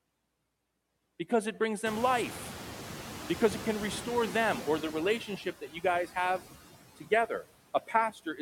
because it brings them life, because it can restore them or the relationship that you guys have together. A pastor is